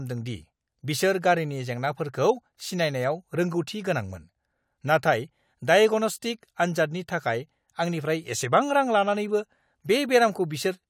खालामदों दि बिसोर गारिनि जेंनाफोरखौ सिनायनायाव रोंगौथि गोनांमोन, नाथाय दायेग'न'स्टिक्स आनजादनि थाखाय आंनिफ्राय एसेबां रां लानानैबो बे बेरामखौ बिसोर